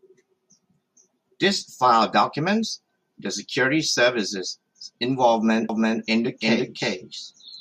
This file documents the Security Service's involvement in the case.